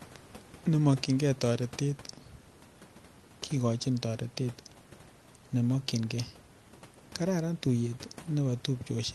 nemokyingen toretet kigochin toretet nemokyingen, kararan tuyet nebo tupchosyek